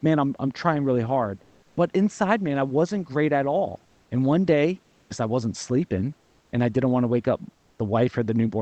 man, I'm, I'm trying really hard. But inside, man, I wasn't great at all. And one day, because I wasn't sleeping and I didn't want to wake up the wife or the newborn